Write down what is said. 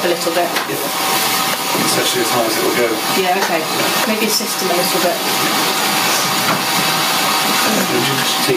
a little bit? Yeah. It's actually as high as it will go. Yeah, okay. Maybe assist him a little bit. Would you just take